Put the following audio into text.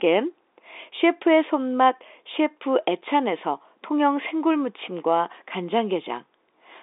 셰프의 손맛 셰프 애찬에서 통영 생굴 무침과 간장게장